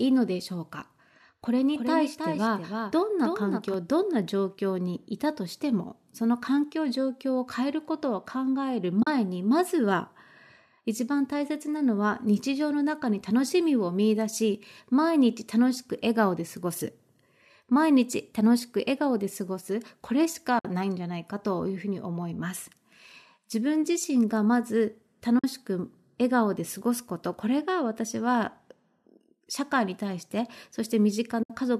いいのでしょうかこれに対してはどんな環境どんな状況にいたとしてもその環境状況を変えることを考える前にまずは一番大切なのは日常の中に楽しみを見いだし毎日楽しく笑顔で過ごす毎日楽しく笑顔で過ごすこれしかないんじゃないかというふうに思います自分自身がまず楽しく笑顔で過ごすことこれが私は社会に対してそして身近家族